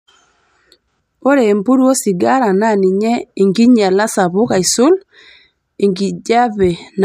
Ore empuruo osigara na ninye enkinyiala sapuk aisul enkijiepe